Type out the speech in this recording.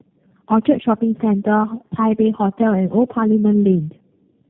Orchard Shopping Center Taipei Hotel and Old Parliament Lane